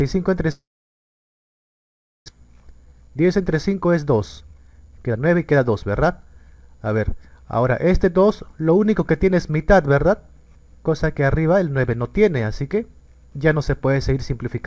45 entre 10 entre 5 es 2. Queda 9 y queda 2, ¿verdad? A ver, ahora este 2 lo único que tiene es mitad, ¿verdad? Cosa que arriba el 9 no tiene, así que ya no se puede seguir simplificando